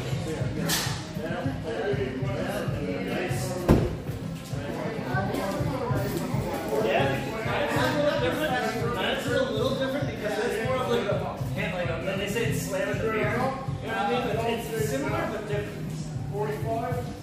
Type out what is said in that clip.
they say it's slam the barrel. You know what I mean? But it's, similar but different. 45?